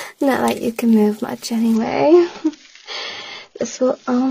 Not like you can move much anyway. this will